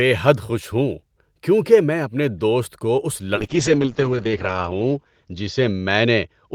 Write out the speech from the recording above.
بے حد خوش ہوں کیونکہ میں اپنے دوست کو اس لڑکی سے ملتے ہوئے دیکھ رہا ہوں جسے میں نے